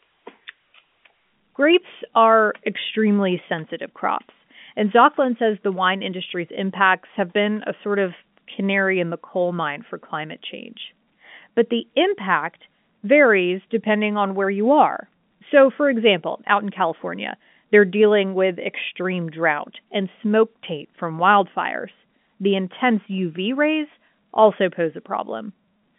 Grapes are extremely sensitive crops, and Zoecklein says the wine industry's impacts have been a sort of canary in the coal mine for climate change. But the impact varies depending on where you are. So, for example, out in California, they're dealing with extreme drought and smoke taint from wildfires. The intense UV rays also pose a problem.